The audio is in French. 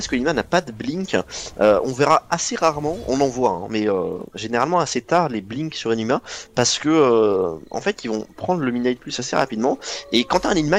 est-ce que Lina n'a pas de blink. on verra assez rarement, on en voit, hein, mais généralement assez tard les blinks sur Enigma parce que en fait ils vont prendre le Midnight Plus assez rapidement. Et quand t'as un Enigma